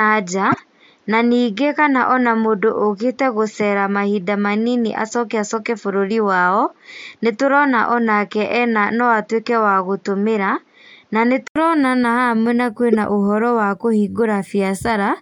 ananja, na ningĩ kana mũndũ ũkĩte gũcera mahinda manini acoke acoke bũrũri wao. Nĩ tũrona onake ena, no atuĩke wa gũtũmĩra, na nĩ tũrona haha mwena kwĩna ũhoro wa kũhingũra biacara.